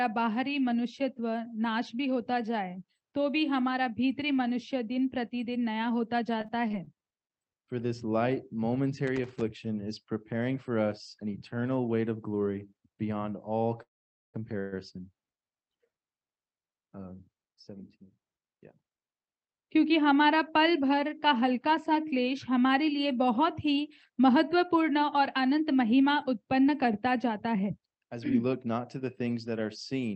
बाहरी मनुष्यत्व नाश भी होता जाए तो भी हमारा भीतरी मनुष्य दिन प्रतिदिन नया होता जाता है for this light, momentary affliction is preparing for us an eternal weight of glory beyond all comparison. Uh, 17. क्योंकि हमारा पल भर का हल्का सा क्लेश हमारे लिए बहुत ही महत्वपूर्ण और अनंत महिमा उत्पन्न करता जाता है As we look not to the things that are seen,